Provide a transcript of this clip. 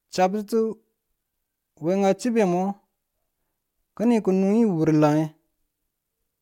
chabtutu we nga chibe mo kining kunun mun wurange